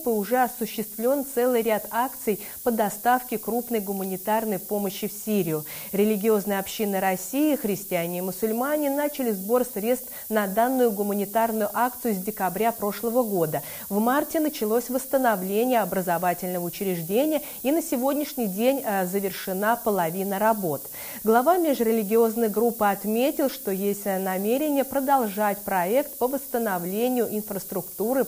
уже осуществлен целый ряд акций по доставке крупной гуманитарной помощи в Сирию. Религиозные общины России, христиане и мусульмане начали сбор средств на данную гуманитарную акцию с декабря прошлого года. В марте началось восстановление образовательного учреждения и на сегодняшний день э, завершена половина работ. Глава межрелигиозной группы отметил, что есть э, намерение продолжать проект по восстановлению инфраструктуры